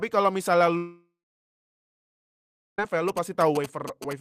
kalau misalnya NFL lu pasti tahu waiver waiver